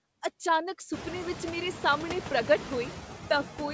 ਅਚਾਨਕ ਸੁਪਨੇ ਵਿੱਚ ਮੇਰੇ ਸਾਹਮਣੇ ਪ੍ਰਗਟ ਹੋਏ ਤਾਂ ਕੋਈ